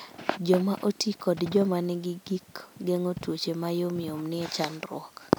Joma oti kod joma nigi gik geng'o tuoche ma yom yom nie chandruok